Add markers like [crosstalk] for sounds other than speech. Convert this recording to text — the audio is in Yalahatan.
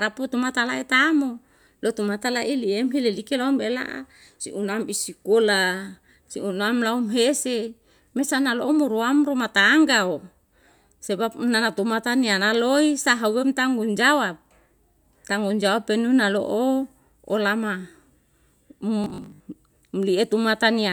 maraputu matalae tamu lutumata laili emhi liliki lomu bela si unam isikola, si unam lauhesi mesana lomu ruamru matangga o sebab nana tumatania naloi sahumta tanggung jawab, tanggung jawab penunalo o olama [hesitation] lietuma tania